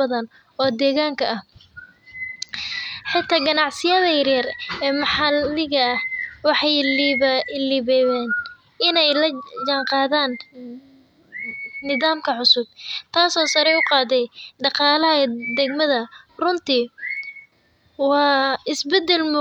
taas oo sare uqaade daqalaha degmada, runti waa is badal